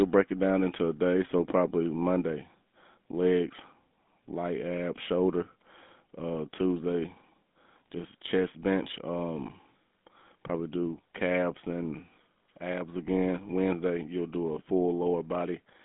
break it down into a day. So probably Monday, legs, light ab, shoulder. Uh, Tuesday, just chest bench. Um, Probably do calves and abs again. Wednesday, you'll do a full lower body.